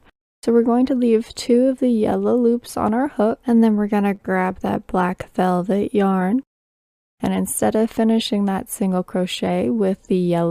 So we're going to leave two of the yellow loops on our hook and then we're going to grab that black velvet yarn. And instead of finishing that single crochet with the yellow,